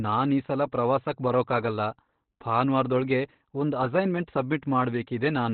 ನಾನ್ ಈ ಸಲ ಪ್ರವಾಸಕ್ ಬರೋಕಾಗಲ್ಲ. ಭಾನ್ವಾರ್ದೊಳ್ಗೆ ಒಂದ್ ಅಸೈನ್ಮೆಂಟ್ ಸಬ್ಮಿಟ್ ಮಾಡ್ಬೇಕಿದೆ ನಾನು.